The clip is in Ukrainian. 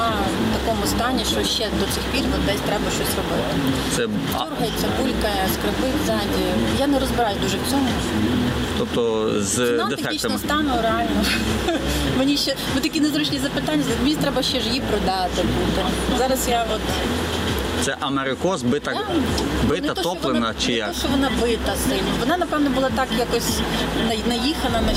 в такому стані, що ще до цих пір десь треба щось робити. Це Торгається, булькає, скрипить ззаді. Я не розбираюсь дуже в цьому. Тобто з Ціна стану реально. Мені ще бо ну, такі незручні запитання, мені треба ще ж її продати буде. Типу. Зараз я от. Це америкос бита бита, не топлена то, чи як? Не то, що вона бита сильно. Вона, напевно, була так якось наїхана на